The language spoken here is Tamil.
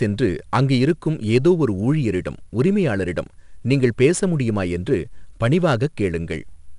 சென்று அங்கு இருக்கும் ஏதோ ஒரு ஊழியரிடம் உரிமையாளரிடம் நீங்கள் பேச முடியுமா என்று பணிவாகக் கேளுங்கள்.